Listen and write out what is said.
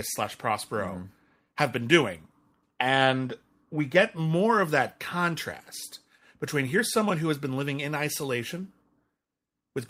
slash Prospero mm. have been doing. And we get more of that contrast between here's someone who has been living in isolation with